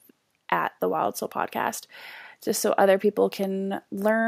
at the Wild Soul Podcast, just so other people can learn